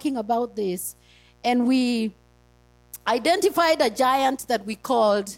about this, and we identified a giant that we called